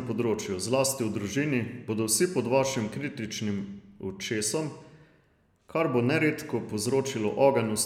področju, zlasti v družini, bodo vsi pod vašim kritičnim očesom, kar bo neredko povzročilo ogenj v